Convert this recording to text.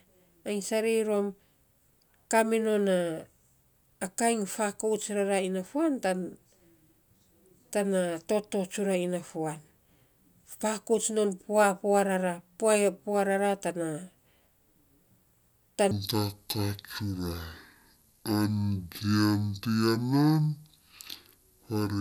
ayein sarei rom kaminon a kaa in gakouts rara ina fuan tan tana toto tsura in a fuan fakouts non puapua rara pua pua rara tana tan kakaa tsura, an jian tiya nan faarei